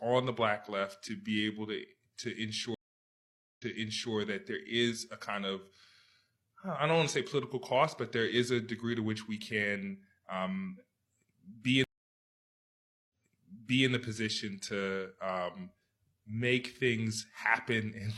on the black left to be able to to ensure that there is a kind of I don't want to say political cost, but there is a degree to which we can um, be in the position to um, make things happen in